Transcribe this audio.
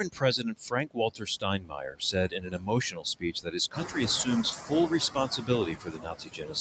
President Frank Walter Steinmeier said in an emotional speech that his country assumes full responsibility for the Nazi genocide of